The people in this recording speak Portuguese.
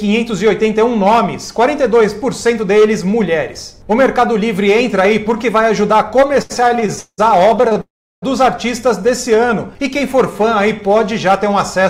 581 nomes, 42% deles mulheres. O Mercado Livre entra aí porque vai ajudar a comercializar a obra dos artistas desse ano. E quem for fã aí pode já ter um acesso